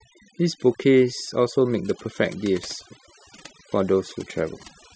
these bouquets also make the perfect gifts for those who travel